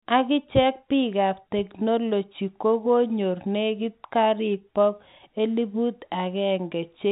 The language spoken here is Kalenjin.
Akichek bik kap tecknology kokonyor nekit ngarik 1000